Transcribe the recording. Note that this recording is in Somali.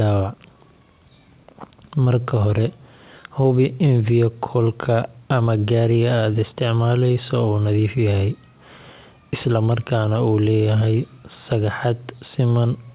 dhaawac. Marka hore, hubi in vehicle-ka ama gaariga aad isticmaaleyso uu nadiif yahay, isla markaana uu leeyahay sagxad siman